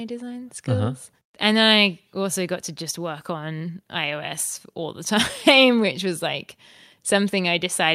design uh-huh. skills. Uh-huh. And then I also got to just work on iOS all the time, which was like something I decided